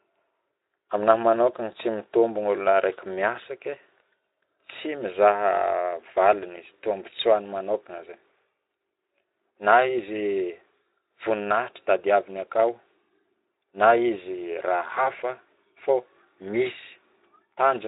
Aminahy manokana tsy mitombogno olo araiky miasa kai tsy mitady valiny valisoany manokangna na izy voninahitra tadiaviny aka na raha hafa fao misy tanjony